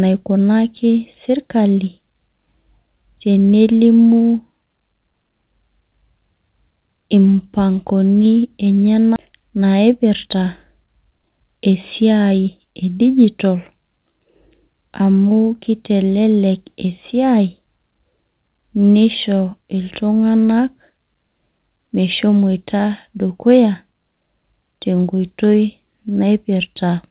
enaikunaki sirkali, tenelimu impangoni enyanak, naipirta esiai edijitol, amu kitelelek esiai, nisho iltung'anak meshomoita dukuya, tenkoitoi naipirta